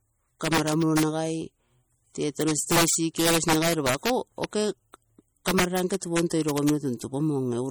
kama ramo nagai tee touno sik erosi nagai ropa ako kamarara nke tuporona toi rogomino tun tupomong egu